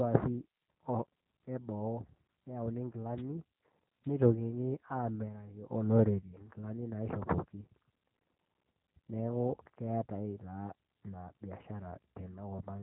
nkwapi e boo neyauuni inkilani, neitokini aamiraki olorere inkilani naishopoki. Neaku keatai taa ina biashara tenkop ang'